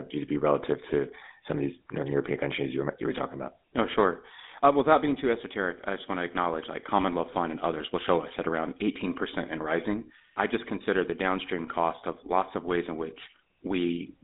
of GDP relative to some of these Northern European countries you were, you were talking about. Oh, sure. Uh, without being too esoteric, I just want to acknowledge like Commonwealth Fund and others will show us at around 18% and rising. I just consider the downstream cost of lots of ways in which we